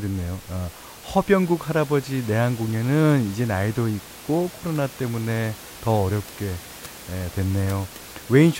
듣네요. 아, 허병국 할아버지 내한 공연은 이제 나이도 있고 코로나 때문에 더 어렵게 에, 됐네요. 웨인